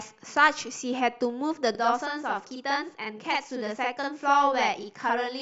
as such she had to move the dozens of kittens and cats to the second floor where it currently